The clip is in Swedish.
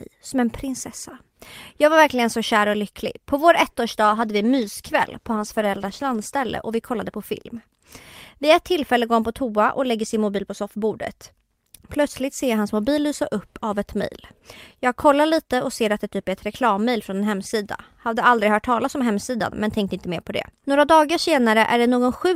som en prinsessa. Jag var verkligen så kär och lycklig. På vår ettårsdag hade vi myskväll på hans föräldrars landställe och vi kollade på film. Vid ett tillfälle går han på toa och lägger sin mobil på soffbordet. Plötsligt ser jag hans mobil lysa upp av ett mejl. Jag kollar lite och ser att det typ är ett reklammejl från en hemsida. Hade aldrig hört talas om hemsidan men tänkte inte mer på det. Några dagar senare är det någon sjuk